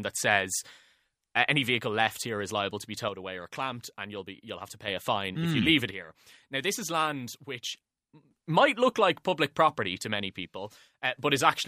that says, any vehicle left here is liable to be towed away or clamped, and you'll be you'll have to pay a fine mm. if you hmm. leave it here. Now, this is land which might look like public property to many people, uh, but is actually